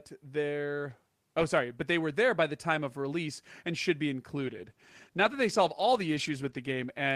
there Oh, sorry, but they were there by the time of release and should be included. Now that they solve all the issues with the game